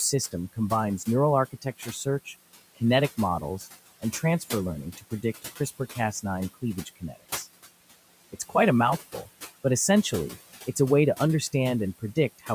system combines neural architecture search, kinetic models, and transfer learning to predict CRISPR Cas9 cleavage kinetics. It's quite a mouthful, but essentially, it's a way to understand and predict how